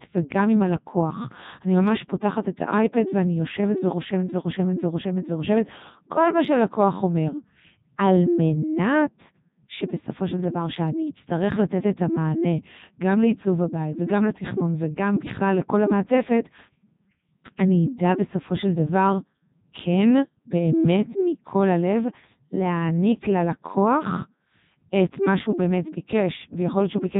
וגם עם הלקוח. אני ממש פותחת את האייפד ואני יושבת ורושמת ורושמת ורושמת ורושמת כל מה שהלקוח אומר, על מנת... שבסופו של דבר, שאני אצטרך לתת את המענה גם לעיצוב הבית וגם לתכנון וגם בכלל לכל המעטפת, אני אדע בסופו של דבר, כן, באמת, מכל הלב, להעניק ללקוח את מה שהוא באמת ביקש. ויכול להיות שהוא ביקש